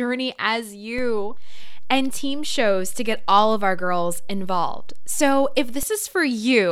journey as you and team shows to get all of our girls involved. So if this is for you